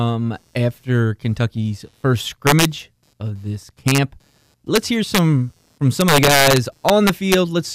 from after Kentucky's first scrimmage of this camp. Let's hear some from some of the guys on the field. Let's